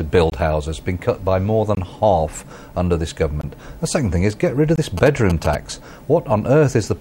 build houses, been cut by more than half under this government. The second thing is get rid of this bedroom tax. What on earth is the